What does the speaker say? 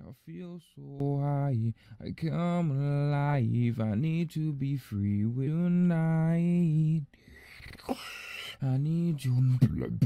I feel so high, I come alive. I need to be free with tonight. I need your.